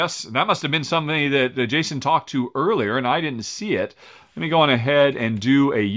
that must have been something that, Jason talked to earlier, and I didn't see it. Let me go on ahead and do a